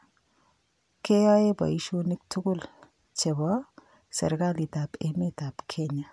keyoe boishonik tugul chebo serikalitab emetab Kenya